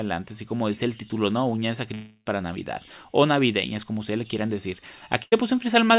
así como dice el título, ¿no? Uñas acrílicas para Navidad. O navideñas, como ustedes le quieran decir. Aquí le puse un cristal más